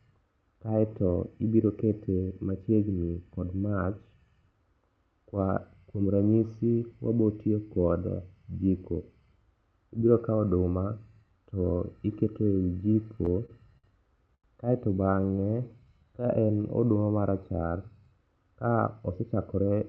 kaeto ibirokete machiegni kod mach kuom ranyisi wabotiyo kod jiko. Ibirokawo oduma to iketoe jiko kaeto bang'e kaen oduma marachar, ka osechakore